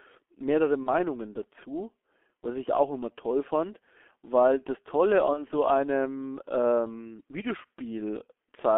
mehrere Meinungen dazu, was ich auch immer toll fand, weil das Tolle an so einem ähm, Videospiel